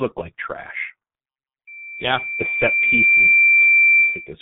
look like trash. Yeah. The set pieces are basic as